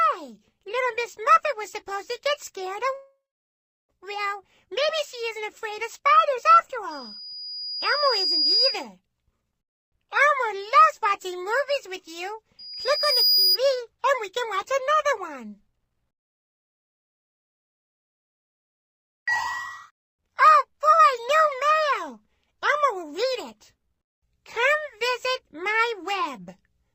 Hey, little Miss Muffet was supposed to get scared Well, maybe she isn't afraid of spiders after all. Elmo isn't either were loves watching movies with you. Click on the TV and we can watch another one. Oh boy, new mail! Elmo will read it. Come visit my web.